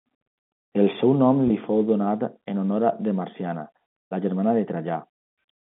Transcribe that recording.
El seu nom li fou donat en honor de Marciana, la germana de Trajà.